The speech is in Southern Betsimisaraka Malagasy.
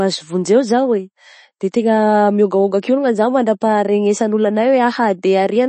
manantso vonjeo zaho eh, de tegna mihogahoga akeo alongany zah mandra-paharenesan'olona agna hoe ahah de ary agny